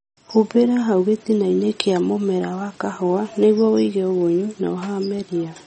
Humbĩra hau gĩtinainĩ kĩa mũmera wa kahũa nĩguo ũige ũgunyu na ũhahame ria